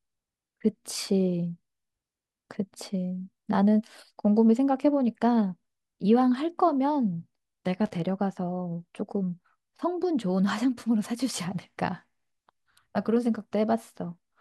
그치. 그치. 나는 곰곰이 생각해보니까 이왕 할 거면 내가 데려가서 조금 성분 좋은 화장품으로 사주지 않을까. 나 그런 생각도 해봤어.